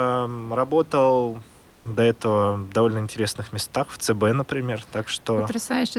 эм, работал до этого в довольно интересных местах, в ЦБ, например, так что... Потрясающе,